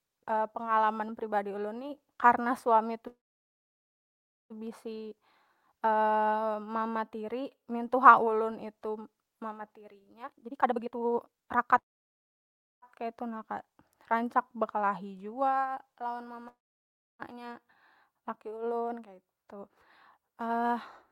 pengalaman pribadi ulun ni karna suami tu bisi mama tiri mintuha ulun itu mama tiri nya jadi kada begitu rakat kak rancak bekelahi jua lawan mama nya laki ulun kaitu